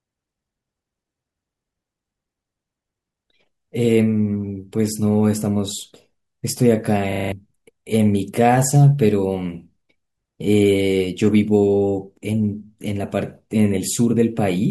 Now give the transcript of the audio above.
Em, pues no, estamos, estoy acá en, en mi casa, pero mm, eh, yo vivo en, en la parte, en el sur del país